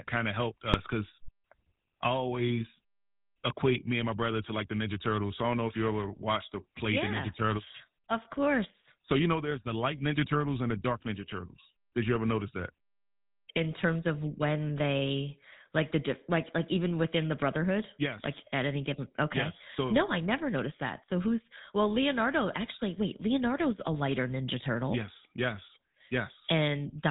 kind of helped us because I always equate me and my brother to like the Ninja Turtles. So I don't know if you ever watched or played yeah, the Ninja Turtles. Of course. So you know there's the light Ninja Turtles and the dark Ninja Turtles. Did you ever notice that? In terms of when they like the like like even within the brotherhood? Yes. Like at any given okay. Yes. So No, I never noticed that. So who's well Leonardo actually wait, Leonardo's a lighter Ninja Turtle. Yes, yes. Yes. And